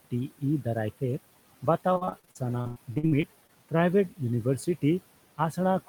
T E ᱫᱟᱨᱟᱭᱛᱮ ᱵᱟᱛᱟᱣᱟᱜ ᱥᱟᱱᱟᱢ ᱰᱤᱢᱰ ᱯᱨᱟᱭᱵᱷᱮᱴ ᱤᱭᱩᱱᱤᱣᱮᱨᱥᱤᱴᱤ ᱟᱥᱲᱟ